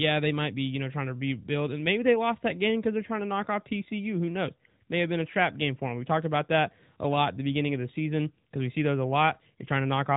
yeah, they might be, you know, trying to rebuild, and maybe they lost that game because they're trying to knock off TCU. Who knows? May have been a trap game for them. We talked about that a lot at the beginning of the season because we see those a lot. You're trying to knock off